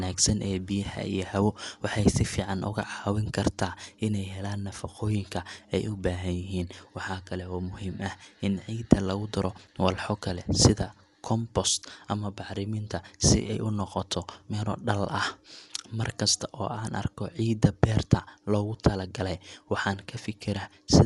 Waxa kale oo muhim ah ini cida lagu daro sidha compost bacriminta si ay miro dhal ah maar kasto aan arko cida berta ,logu tala galay waxan kafikira sidha